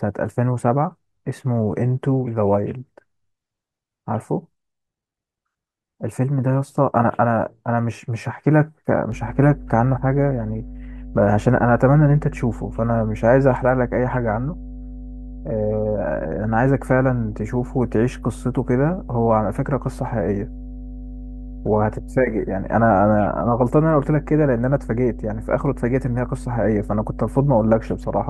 سنة 2007 اسمه انتو ذا وايلد عارفه الفيلم ده يا اسطى انا انا انا مش مش هحكي لك مش هحكي لك عنه حاجة يعني عشان انا اتمنى ان انت تشوفه فانا مش عايز احرق لك اي حاجة عنه آه، انا عايزك فعلا تشوفه وتعيش قصته كده هو على فكره قصه حقيقيه وهتتفاجئ يعني انا انا انا غلطان ان انا قلت لك كده لان انا اتفاجئت يعني في اخره اتفاجئت ان هي قصه حقيقيه فانا كنت المفروض ما اقولكش بصراحه